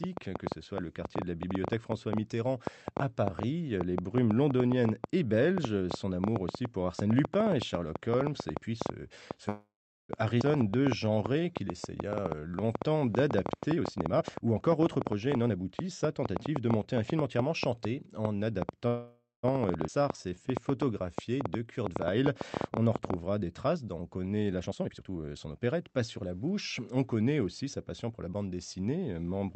que ce soit le quartier de la bibliothèque François Mitterrand à Paris, les brumes londoniennes et belges, son amour aussi pour Arsène Lupin et Sherlock et puis ce, Harry Dixon de genre qu'il essaya euh, longtemps d'adapter au cinéma ou encore autre projet non abouti, sa tentative de monter un film entièrement chanté en adaptant euh, le Tsar s'est fait photographier de Kurt Weill. On en retrouvera des traces dont on connaît la chanson et puis surtout euh, son opérette, Pas sur la bouche. On connaît aussi sa passion pour la bande dessinée, membre